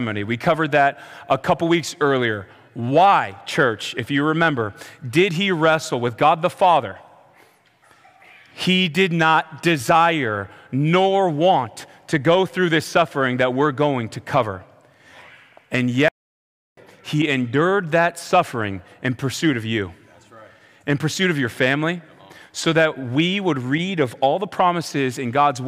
We covered that a couple weeks earlier. Why, church, if you remember, did he wrestle with God the Father? He did not desire nor want to go through this suffering that we're going to cover. And yet, He endured that suffering in pursuit of you, right. in pursuit of your family, so that we would read of all the promises in God's